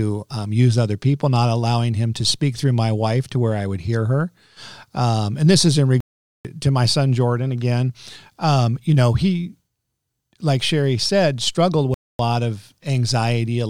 to um, use other people, not allowing him to speak through my wife to where I would hear her. Um, and this is in regard to, to my son Jordan again. Um, you know, he, like Cheri said, struggled with lot of anxiety, a